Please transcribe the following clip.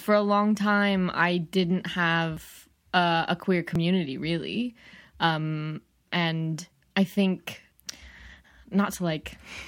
um, for a long time, I didn't have a, a queer community, really. Um, and I think, not to like